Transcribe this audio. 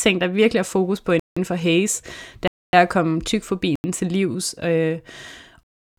ting, der virkelig er fokus på inden for Haze, det er at komme tykfobien til livs, øh,